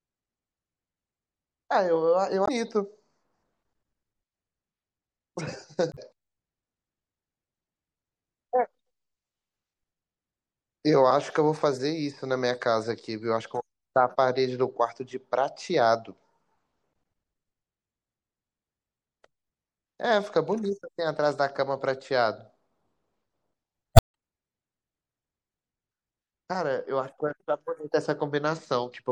Ah, eu, eu, eu bonito. Eu acho que eu vou fazer isso na minha casa aqui, viu? Eu acho que eu vou pintar a parede do quarto de prateado. É, fica bonito assim atrás da cama prateado. Cara, eu acho que vai ficar bonita essa combinação. Tipo,